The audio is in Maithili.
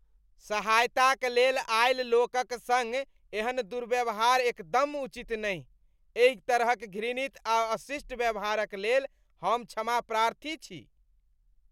सहायताक लेल आयल लोकक सङ्ग एहन दुर्व्यवहार एकदम उचित नहि, एहि तरहक घृणित आ अशिष्ट व्यवहारक लेल हम क्षमाप्रार्थी छी।